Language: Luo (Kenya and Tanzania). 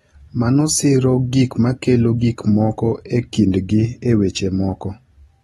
Mano siro gik ma kelo gik moko e kindgi e weche moko.